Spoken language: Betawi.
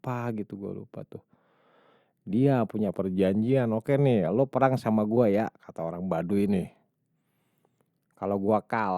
apa gitu, gue lupa tuh dia punya perjanjian, oke nih lu perang sama gue ya, kata orang baduy nih kalo gue